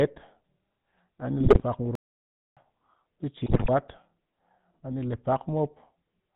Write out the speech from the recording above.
pet ani le pak ngurum di cin wat ani le pak